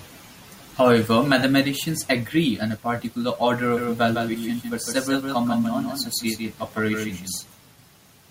However, mathematicians agree on a particular order of evaluation for several common non-associative operations.